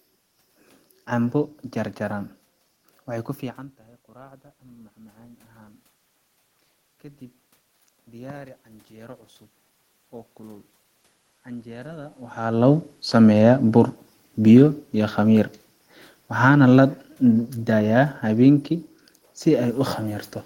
cambo jar jaran waxay ku ficantahay quracda ama mac macaan ahan kadib diyaari canjeero cusub oo kulil canjeeradu waxaa lagu sameya bur biyo iyo khamir waxaa nah ladayaa hawenki si ay u khamirto